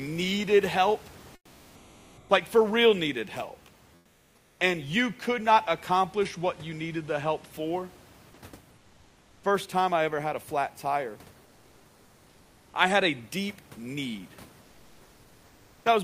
needed help? Like for real needed help. And you could not accomplish what you needed the help for? First time I ever had a flat tire, I had a deep need. That was